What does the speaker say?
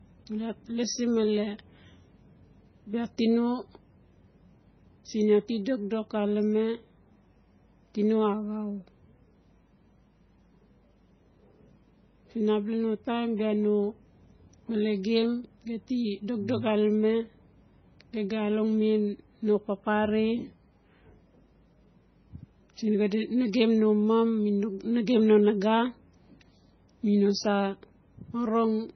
lasi male bia tino siiniaa ti dokdok xalame tino axau. Sin abala no taim bia no male gem geti dokdok xalame ge ga along men no papare sin xadi nagem no mom mino nagem no naga mino saonong